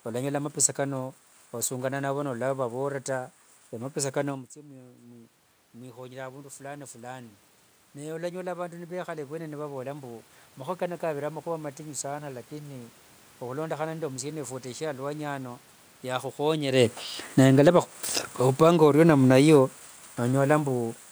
olanyola mapesa kano osungana navo norulayo ovola taa mapesa kano muthie mwikhonyera avundu fulani, fulani niwalanyola avandu nivekhare vuene nivavola mbu, makhuwa kano kavere makhuwa matinyu sanaa lakini okhulondokhana nde musiani wefu uteshia aluanyi ano yakhukhonyere, naye ngilua vakhulanga orio namna iyo nonyola mbu